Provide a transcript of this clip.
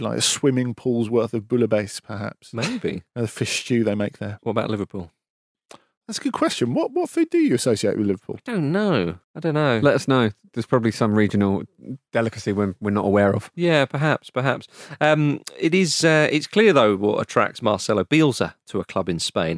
like a swimming pool's worth of bouillabaisse, perhaps. Maybe. the fish stew they make there. What about Liverpool? That's a good question. What what food do you associate with Liverpool? I don't know. I don't know. Let us know. There's probably some regional delicacy we're, we're not aware of. Yeah, perhaps, perhaps. Um, it is. Uh, it's clear though what attracts Marcelo Bielsa to a club in Spain.